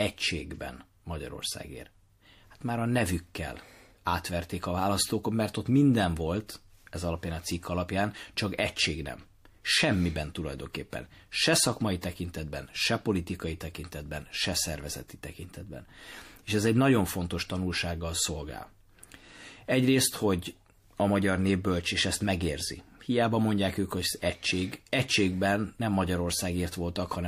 egységben Magyarországért. Hát már a nevükkel átverték a választók, mert ott minden volt, ez alapján a cikk alapján, csak egység nem. Semmiben tulajdonképpen. Se szakmai tekintetben, se politikai tekintetben, se szervezeti tekintetben. És ez egy nagyon fontos tanulsággal szolgál. Egyrészt, hogy a magyar népbölcs és ezt megérzi, Hiába mondják ők, hogy egység. Egységben nem Magyarországért voltak, hanem